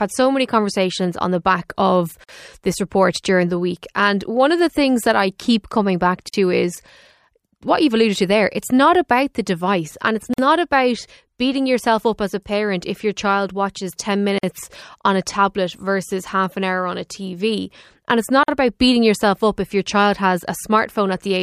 had so many conversations on the back of this report during the week, and one of the things that I keep coming back to is what you've alluded to there. It's not about the device, and it's not about beating yourself up as a parent if your child watches ten minutes on a tablet versus half an hour on a TV, and it's not about beating yourself up if your child has a smartphone at the